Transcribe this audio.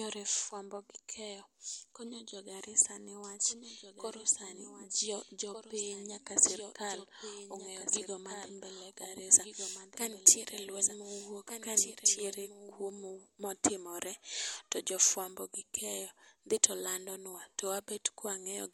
Yore fwambo gi keyo konyo jo Garissa newach koro sani ,ji jopiny nyaka sirkal ong'eyo gigo madhi mbele e Garissa. Ka ntiere lweny mowuok ka ntiere kuo mo matimore , to jofwambo gi keyo dhi to lando nwa twabed kwng'eyo